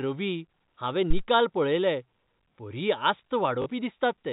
रवी, हांवें निकाल पळयले, बरी आस्त वाडोवपी दिसतात ते.